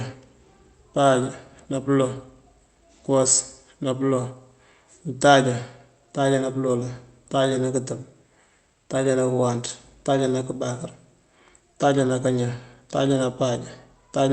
páaj nápёloŋ, kёwas nápёloŋ, untáajá, untáajá nápёloolan, untáajá nákёtёb, untáajá nákёwáanţ, untáajá ná kёbáakёr, untáajá ná kañan, untáajá nápáaj, untáajá